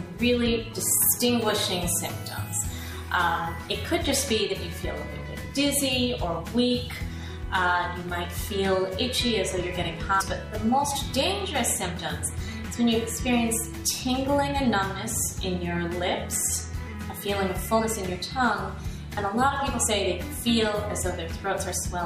really distinguishing symptoms. Um, it could just be that you feel a little bit dizzy or weak. Uh, you might feel itchy as though you're getting hives, but the most dangerous symptoms so when you experience tingling and numbness in your lips, a feeling of fullness in your tongue, and a lot of people say they feel as though their throats are swelling